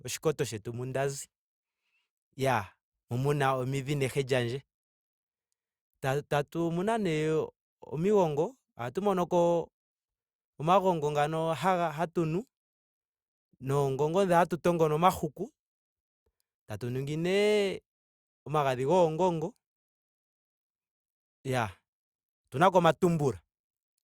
oshikoto shetu mu nda zi. Ya muna omidhi nehe lyandje. Tatu tatu omuna nee omigongo. ohatu monoko omagongo ngano haga hatu nu. noongongo dhi hatu tongona omahuku. tatu ningi nee omagadhi goongongo. iyaa. Otunako omatumbula.